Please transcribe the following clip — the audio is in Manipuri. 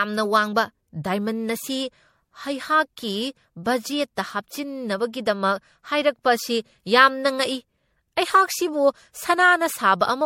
ꯌꯥꯝꯅ ꯋꯥꯡꯕ ꯗꯥꯏꯃꯟ ꯑꯁꯤ ꯑꯩꯍꯥꯛꯀꯤ ꯕꯖꯦꯠꯇ ꯍꯥꯞꯆꯤꯟꯅꯕꯒꯤꯗꯃꯛ ꯍꯥꯏꯔꯛꯄ ꯑꯁꯤ ꯌꯥꯝꯅ ꯉꯛꯏ ! ꯑꯩꯍꯥꯛꯁꯤꯕꯨ ꯁꯅꯥꯅ ꯁꯥꯕ ꯑꯃ